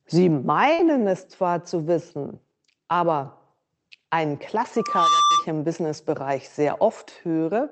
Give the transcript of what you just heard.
Sie meinen es zwar zu wissen, aber ein Klassiker, was ich im Businessbereich sehr oft höre,